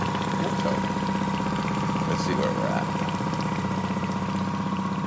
So, let's see where we're at.